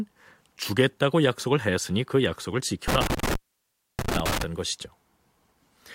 주겠다고 약속을 했으니 그 약속을 지켜라 것이죠.